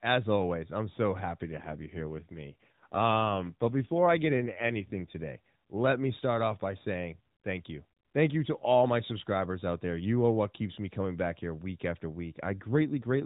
as always, I'm so happy to have you here with me. Um, but before I get into anything today, let me start off by saying thank you. Thank you to all my subscribers out there. You are what keeps me coming back here week after week. I greatly, greatly